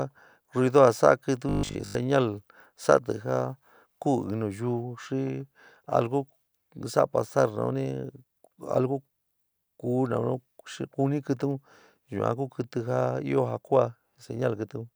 ja sora títton chí sendeí sada te jo kwo ín mayu ní also sada pasor in naní algo kuu xí kúntí kíntiun yua ku kítí jaa io ja kua señal kitíuun.